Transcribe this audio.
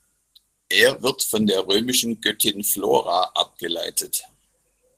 Er wird von der römischen Göttin Flora abgeleitet.